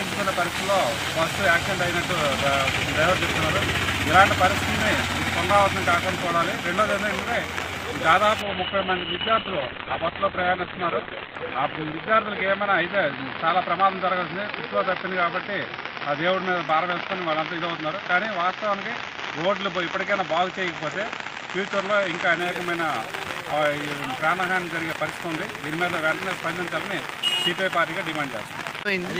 తప్పించుకున్న పరిస్థితిలో bus accident అయినట్టు డ్రైవర్ చెప్తున్నారు ఇలాంటి పరిస్థితిని పునరావృతం కాకుండా చూడాలి రెండోది ఏంటంటే దాదాపు ముప్పై మంది విద్యార్థులు ఆ బస్సులో ప్రయాణిస్తున్నారు ఆ విద్యార్థులకు ఏమైనా అయితే చాలా ప్రమాదం జరగాల్సింది చుట్టూ తప్పింది కాబట్టి ఆ దేవుడి మీద భార వేసుకొని వాళ్ళంతా ఇదవుతున్నారు కానీ వాస్తవానికి రోడ్లు ఇప్పటికైనా బాగు చేయకపోతే ఫ్యూచర్లో ఇంకా అనేకమైన ప్రాణహాని జరిగే పరిస్థితి ఉంది దీని మీద వెంటనే స్పందించాలని సిపిఐ పార్టీగా డిమాండ్ చేస్తుంది అదే